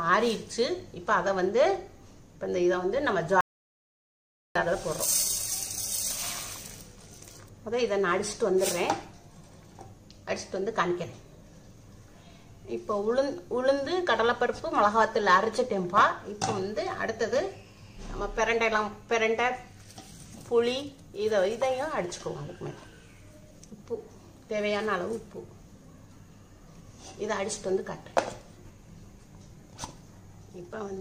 ஆறிடுச்சு இப்போ அதை வந்து இப்போ இந்த இதை வந்து நம்ம ஜாரில் ஜாரில் போடுறோம் அதான் இதை நான் அடிச்சுட்டு வந்துடுறேன் அடிச்சுட்டு வந்து காமிக்கிறேன் இப்போ உளுந் உளுந்து கடலைப்பருப்பு மிளகாத்தூள் அரைச்சிட்டேன்ப்பா இப்போ வந்து அடுத்தது நம்ம பிரண்டைலாம் பிரண்டை புளி இதை இதையும் அடிச்சுக்குவோம் அதுக்கு மேலே உப்பு தேவையான அளவு உப்பு இதை அடிச்சுட்டு வந்து காட்டுறேன் இப்போ வந்து